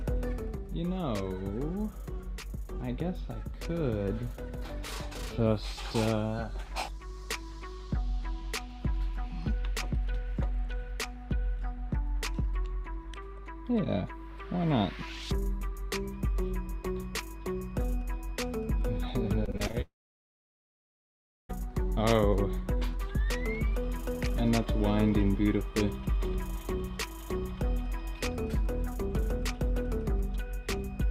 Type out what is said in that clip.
You know, I guess I could just, uh, Yeah, why not? Oh. And that's winding beautifully.